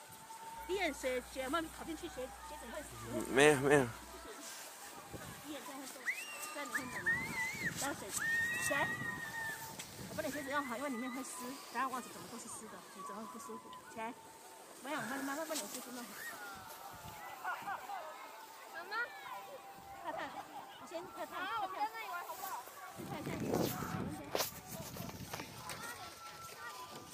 你先洗脚，慢慢跑进去洗。没有没有。来，我帮你鞋子用好，因为里面会湿，不然袜子怎么都是湿的，你走路不舒服。起来，没有，那麻烦帮你鞋子弄好。好，我们在那里玩好不好？看雪